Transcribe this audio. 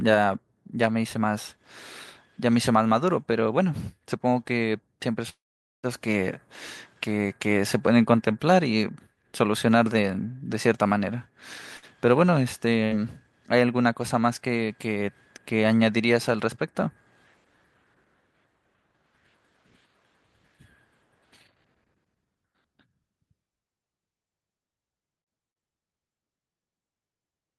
ya, ya me hice más, ya me hice más maduro. Pero bueno, supongo que siempre son que, que, que se pueden contemplar y solucionar de, de cierta manera. Pero bueno, este, ¿hay alguna cosa más que, que, que añadirías al respecto?